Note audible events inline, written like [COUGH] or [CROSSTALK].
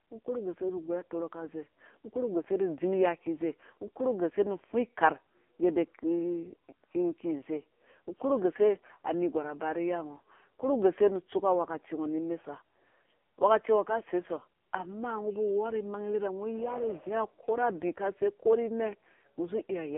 Ngɔ korhu guse nu ugoi atore ka gei rgɔ korhu guse nu dzin iya kizei ngɔ korhu guse nu fuikar yadda [HESITATION] kpii ivi zei ngo korhu guse anerhgwar abam iya ngɔ ngɔ korhu guse nu tsuka angohekaci ugɔ ni mesa ungohɛkaci ungo ka seisi amona ngɔ ba weyɔ rhi. imang rhirhɛ ngɔ yarhu zingo ko rha abi ka song ko rhi ine ngɔ ba weyɔ rhi imang rhirhɛ ngɔ yarhu zimgo ko rha abi ka song ko rhi ina ngɔ ziya